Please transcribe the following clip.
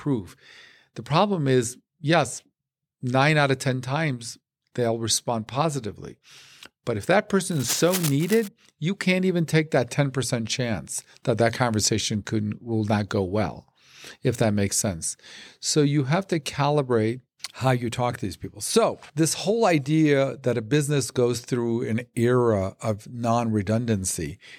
improve. The problem is, yes, nine out of 10 times they'll respond positively. But if that person is so needed, you can't even take that 10% chance that that conversation could, will not go well if that makes sense. So you have to calibrate how you talk to these people. So, this whole idea that a business goes through an era of non redundancy